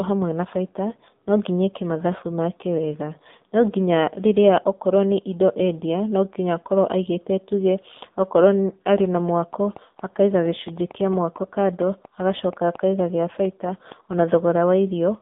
hamwe na baita, no nginya eke mathabu make wega. No nginya rĩrĩa okorwo nĩ indo endia, no nginya akorwo aigĩte tuge okorwo arĩ na mwako akaiga gĩcunjĩ kĩa mwako kando agacoka akaiga gĩa baita ona thogora wa irio